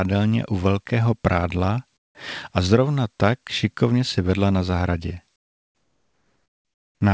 prádelně u velkého prádla a zrovna tak šikovně si vedla na zahradě.